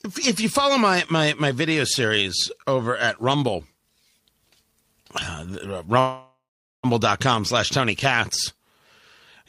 if, if you follow my, my, my video series over at Rumble, uh, rumble.com slash Tony Katz,